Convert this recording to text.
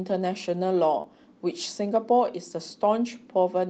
international law which Singapore is a staunch